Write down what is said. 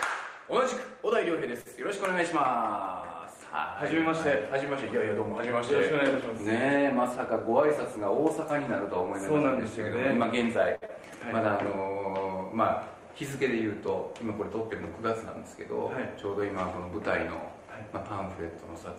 同じく小田井亮平ですよろしくお願いしますはじ、い、めまして、はじめましていやいやどうもはじめましてよろしくお願いしますねまさかご挨拶が大阪になるとは思いませんでしたけど、ね、今現在、はい、まだあのー、まあ日付で言うと今これ撮ってるの9月なんですけど、はい、ちょうど今この舞台の、はい、まあ、パンフレットの撮